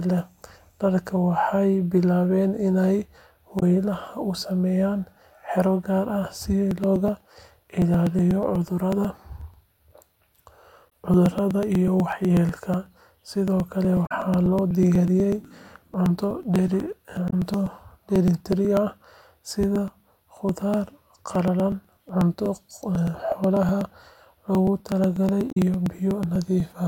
leh. Dadka waxay bilaabeen iney weylaha u sameeyaan xero gaar ah si looga ilaaliyo cudurada iyo waxyeelada, sidoo kale waxaa loo diyaariyaa cunto dheellitiran sida qudaar qalalan, cunto xoolaha loogu tala galay iyo biyo nadiif